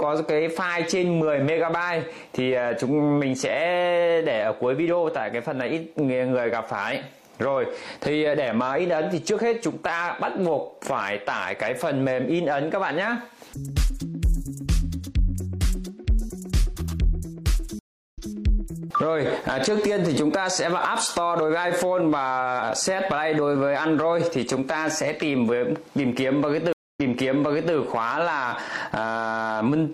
có cái file trên 10 megabyte thì uh, chúng mình sẽ để ở cuối video tại cái phần này ít người, người gặp phải rồi thì để mà in ấn thì trước hết chúng ta bắt buộc phải tải cái phần mềm in ấn các bạn nhé Rồi à, trước tiên thì chúng ta sẽ vào App Store đối với iPhone và set Play đối với Android thì chúng ta sẽ tìm với tìm kiếm vào cái từ khóa là à, multi